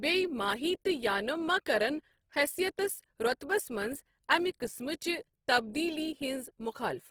بییہِ ، ماہی تہٕ یانم ما كرن حیثیتس روطبس منز امہِ قٕسمٕچہِ تبدیلی ہنز مُخالفت